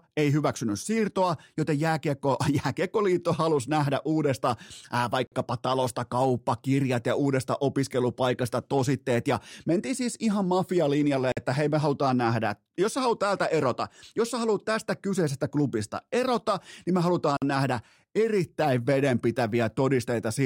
ei hyväksynyt siirtoa, joten jääkiekko, jääkiekkoliitto halusi nähdä uudesta ää, vaikkapa talosta kauppakirjat ja uudesta opiskelupaikasta tositteet ja mentiin siis ihan mafialinjalle, että hei me halutaan nähdä, jos sä haluat täältä erota, jos sä haluat tästä kyseisestä klubista erota, niin me halutaan nähdä erittäin vedenpitäviä todisteita